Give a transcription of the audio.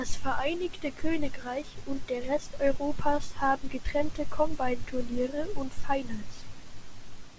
Das Vereinigte Königreich und der Rest Europas haben getrennte Combine-Turniere und Finals.